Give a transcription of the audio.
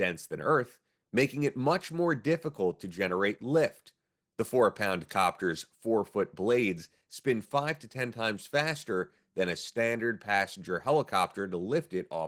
dense than Earth, making it much more difficult to generate lift, the four pound copter's four foot blades spin five to ten times faster than a standard passenger helicopter to lift it off